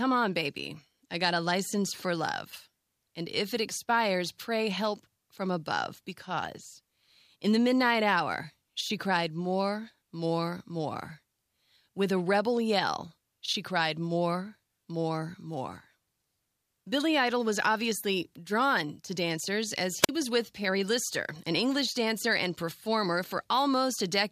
Come on, baby, I got a license for love. And if it expires, pray help from above, because in the midnight hour, she cried more, more, more. With a rebel yell, she cried more, more, more. Billy Idol was obviously drawn to dancers as he was with Perry Lister, an English dancer and performer for almost a